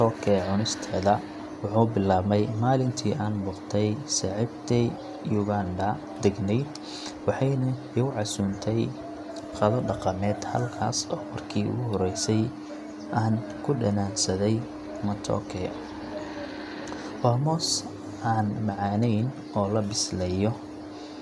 matooke cunisteeda wuxuu bilaabmay maalintii aan booqday saaxiibtay Uganda deganayd waxayna igu casuuntay qado dhaqameed halkaas oo markii ugu horreysay aan ku dhadhansaday matooke. Waa moos aan macaanayn oo la bisleeyo